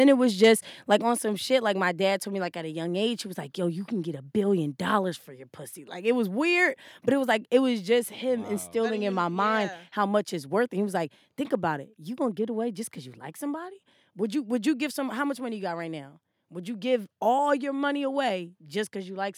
then it was just like on some shit, like my dad told me like at a young age, he was like, yo, you can get a billion dollars for your pussy. Like it was weird, but it was like it was just him wow. instilling in my yeah. mind how much it's worth. And he was like, think about it. You gonna get away just cause you like somebody? Would you would you give some how much money you got right now? Would you give all your money away just cause you like